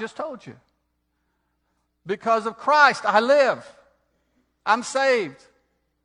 just told you. Because of Christ, I live. I'm saved.